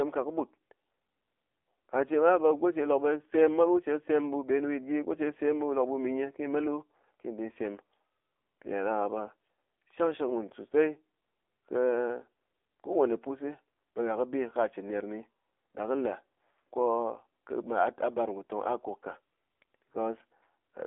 ka kɨ ɓut, par che ɓe goche lok ɓe sem mol wu che sem ɓu ɓe nyi yit gyi goche sem ɓu mi nyi ko nyi met lu kɨ nyi ɗém sem mpiɗáɗaka ɓe shang shɨk mun sosai kɨ kowane pus ɓe gha kɨ bi ka chɨn ner kɨ ni ɗa kɨ le ko gha ɓar ngo tong akuk ka because